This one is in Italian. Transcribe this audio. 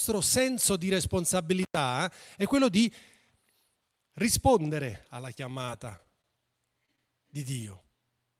senso di responsabilità è quello di rispondere alla chiamata di Dio.